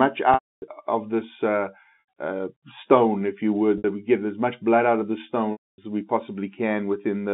much out of this uh, uh, stone, if you would, that we give as much blood out of the stone as we possibly can within